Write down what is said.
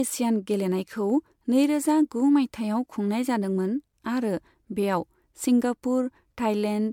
एशियान गेलेनायखौ नैरोजा गु मायथाइयाव खुंनाय जादोंमोन आरो बेयाव सिंगापुर, थाईलैण्ड,